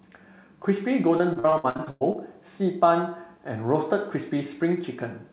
Crispy Golden Brown Mantou Xi Ban and Roasted Crispy Spring Chicken